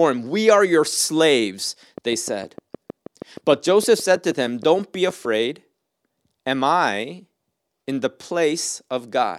him. We are your slaves, they said. But Joseph said to them, Don't be afraid. Am I in the place of God?